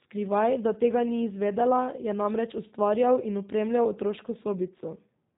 Skrivaj, da tega ni izvedela, je namreč ustvarjal in opremljal otroško sobico.